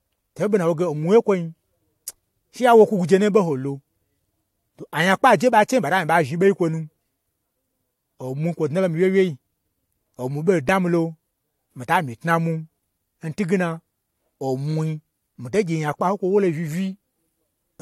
to ɓo nu ha wo ge omwu ye kwonyi, she ya wo kwo gwu je naye ɓo ho lo, to anyakpa je nɓa chenyi ɓa ta myi ɓa zhni ɓei n kwonu, omwu kwo dnalo n mii wyewyei, omwu ɓei da milo, mita myi n tnamwun, ntwuge na omwui, mito gye nya kpa hon kwo wo lo uyii uyii